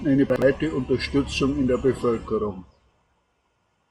eine breite Unterstützung in der Bevölkerung.